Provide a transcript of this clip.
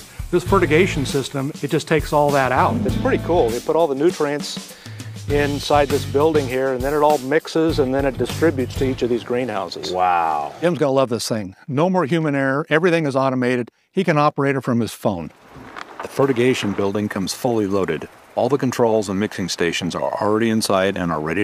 This fertigation system, it just takes all that out. It's pretty cool. They put all the nutrients inside this building here, and then it all mixes and then it distributes to each of these greenhouses. Wow. Jim's gonna love this thing. No more human error, everything is automated. He can operate it from his phone. The fertigation building comes fully loaded. All the controls and mixing stations are already inside and are ready